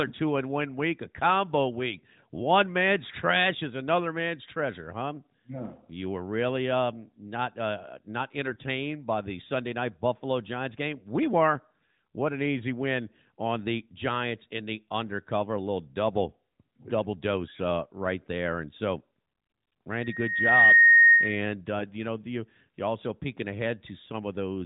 two and one week, a combo week. One man's trash is another man's treasure, huh? Yeah. You were really um, not uh, not entertained by the Sunday night Buffalo Giants game. We were. What an easy win on the Giants in the undercover. A little double double dose uh, right there, and so Randy, good job. And, uh, you know, the, you're also peeking ahead to some of those